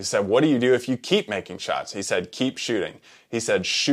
said, what do you do if you keep making shots? He said, keep shooting. He said, shooters